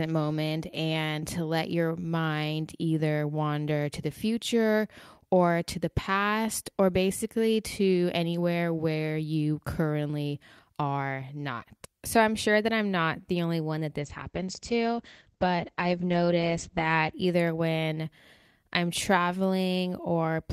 moment and to let your mind either wander to the future or to the past or basically to anywhere where you currently are not. So I'm sure that I'm not the only one that this happens to, but I've noticed that either when I'm traveling or